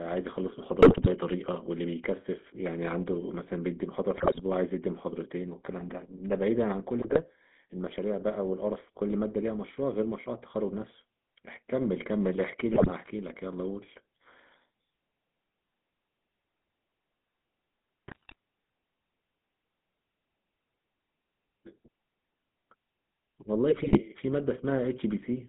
عايز يخلص محاضراته باي طريقه واللي بيكثف يعني عنده مثلا بيدي محاضره في الاسبوع عايز يدي محاضرتين والكلام ده ده بعيدا عن كل ده المشاريع بقى والقرف كل ماده ليها مشروع غير مشروع التخرج نفسه اح- كمل كمل احكي لي وانا احكي لك يلا قول والله في في ماده اسمها اتش بي سي